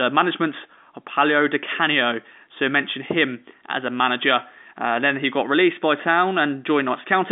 management of Paolo Di Canio, so mention him as a manager. Uh, then he got released by Town and joined Notts County,